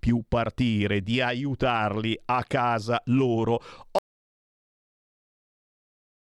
più partire, di aiutarli a casa loro. di